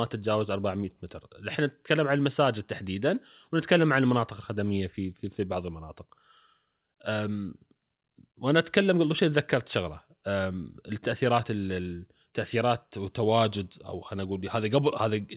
تتجاوز 400 متر احنا نتكلم عن المساجد تحديدا ونتكلم عن المناطق الخدميه في في, في بعض المناطق وانا اتكلم قبل شوي تذكرت شغله التاثيرات التاثيرات وتواجد او خلينا نقول هذا قبل هذا